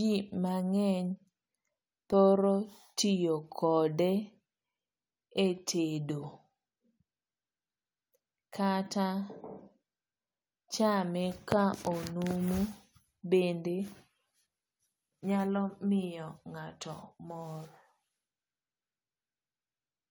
mang'eny thoro tiyo kode e tedo kata chame ka onumu bende nyalo miyo ng'ato mor.